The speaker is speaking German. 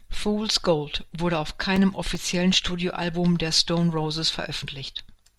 Fools Gold wurde auf keinem offiziellen Studioalbum der Stone Roses veröffentlicht.